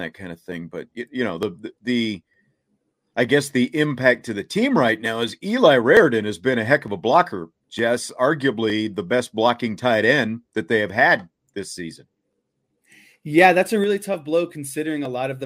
that kind of thing. But you, you know, the, the, the I guess the impact to the team right now is Eli Raridon has been a heck of a blocker. Jess, arguably the best blocking tight end that they have had this season. Yeah, that's a really tough blow considering a lot of the